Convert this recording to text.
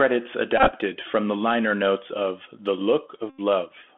Credits adapted from the liner notes of "The Look of Love".